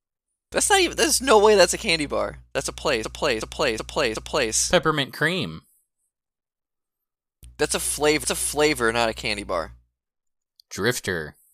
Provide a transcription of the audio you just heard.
That's not even. There's no way that's a candy bar. That's a place. Peppermint cream. That's a flavor, not a candy bar. Drifter.